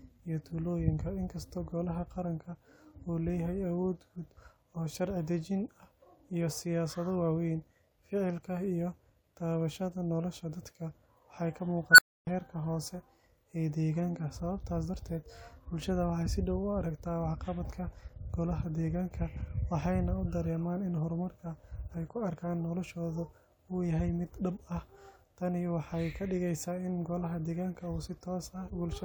iyo tuulooyinka. Inkastoo golaha qaranka uu leeyahay awood guud oo sharci dejin ah iyo siyaasado waaweyn, ficilka iyo taabashada nolosha dadka waxay ka muuqataa heerka hoose ee deegaanka. Sababtaas darteed, bulshada waxay si dhow u aragtaa waxqabadka golaha deegaanka, waxayna u dareemaan in horumarka ay ku arkaan noloshooda uu yahay mid dhab ah. Tanina waxay ka dhigeysaa in golaha deegaanka uu si toos